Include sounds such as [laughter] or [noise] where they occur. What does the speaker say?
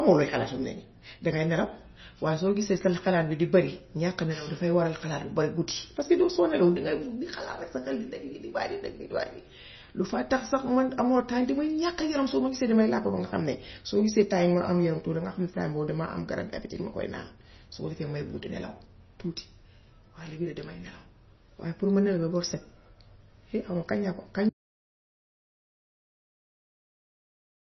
amoo looy xalaat fim ne nii dangay nelaw. Waaye boo gisee seen xalaat bi di bare, ñàkk a nelaw dafay waral xalaat bu bare guddi paska soo nelaw dangay di xalaat rekk sa xel di daj lii di baaje di baaje. Lolu dafaay tax sax man amoo time. Damaay ñàkk yaram soo ma gisee damay làqatu nga xam ne. Soo gisee temps yii ma am yaram tuuti dangaa xam ne time boobu damaa am garabui appétit ma koy naan. Soo gisee may bugg di nelaw tuuti waaye léegi-lee damay nelaw. Waaye pour ma nelaw ba bët set [unintelligible] xaw ma kañ laa ko kañ loolu